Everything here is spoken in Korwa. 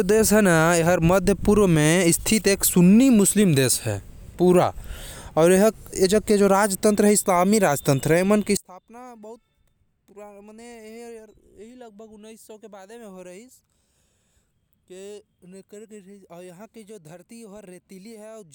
हर एक मध्य पूर्व म बसिस सुन्नी मुस्लिम देश हवे। एमन के मूसलिमि राजतंत्र हवे, जेकर स्थापना उन्नीस सौ के बादे होइस हवे, जेकर धरती एकदम रेतीली होथे।